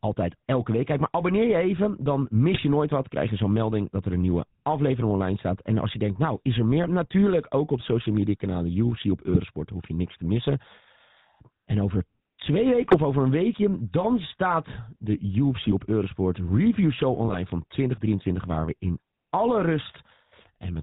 altijd elke week kijkt. Maar abonneer je even, dan mis je nooit wat. Krijg je zo'n melding dat er een nieuwe aflevering online staat. En als je denkt, nou, is er meer? Natuurlijk ook op social media kanalen UFC op Eurosport hoef je niks te missen. En over twee weken of over een weekje, dan staat de UFC op Eurosport Review Show online van 2023, waar we in alle rust en met